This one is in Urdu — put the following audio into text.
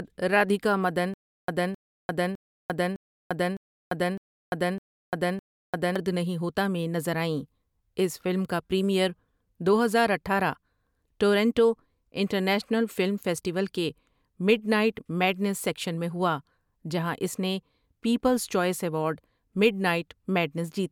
رادھیکا مدن درد نہیں ہوتا میں نظر آئیں اس فلم کا پریمیئر دو ہزار اٹھآرہ Toronto international film festival midnight night میڈنیس سیکشن میں ہوا جہاں اس نے people's choice award mid night madness جیتا۔